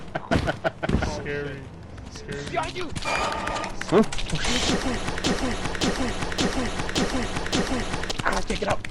Scary scared. Behind you! Huh? What the fuck? ah, I can out.